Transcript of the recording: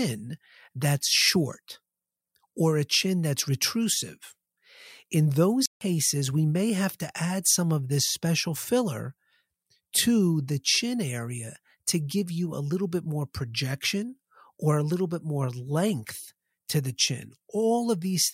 chin that's short or a chin that's retrusive. In those cases, we may have to add some of this special filler to the chin area to give you a little bit more projection or a little bit more length to the chin. All of these